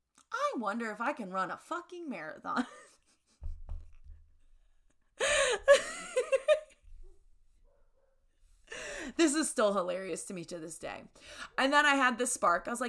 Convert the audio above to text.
I wonder if I can run a fucking marathon. this is still hilarious to me to this day. And then I had this spark. I was like,